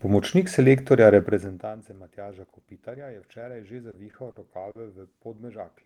Pomočnik selektorja reprezentance Matjaža Kopitarja je včeraj že zavihal rokave v Podmežakli.